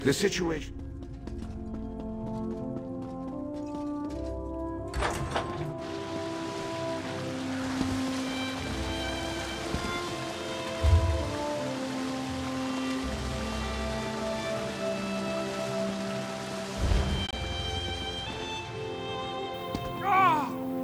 the situation.